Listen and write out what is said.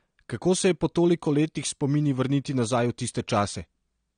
Kako se je po toliko letih s spomini vrniti nazaj v tiste čase?